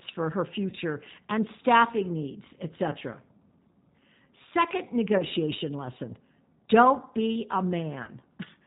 for her future and staffing needs, etc. Second negotiation lesson don't be a man.